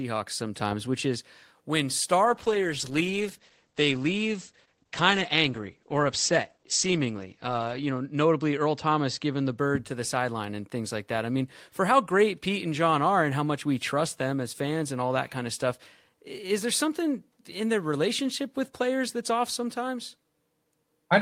Seahawks sometimes, which is when star players leave, they leave kind of angry or upset, seemingly. Uh, you know, notably Earl Thomas giving the bird to the sideline and things like that. I mean, for how great Pete and John are and how much we trust them as fans and all that kind of stuff, is there something in their relationship with players that's off sometimes? I